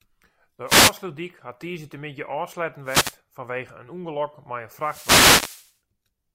De Ofslútdyk hat tiisdeitemiddei ôfsletten west fanwegen in ûngelok mei in frachtwein.